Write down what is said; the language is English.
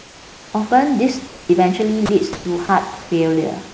often this eventually leads to heart failure